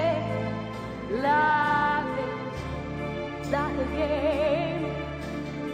hey, life is not a game.